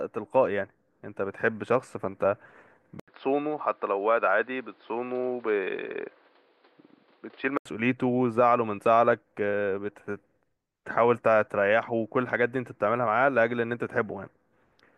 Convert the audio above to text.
تلقائي يعني انت بتحب شخص فانت بتصونه حتى لو واد عادي بتصونه بتشيل مسؤوليته زعله من زعلك آه، بتحاول تع- تريحه كل الحاجات دي انت بتعملها معاه لاجل ان انت تحبه يعني